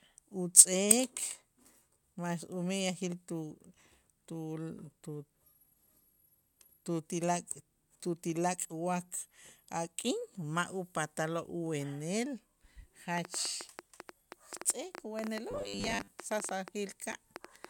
utz'eek mas umeyajil tu- tul- tu ti laak' tu ti laak' wak a' k'in ma' upataloo' uwenel jach tz'eek weneloo' y ya sasajil ka'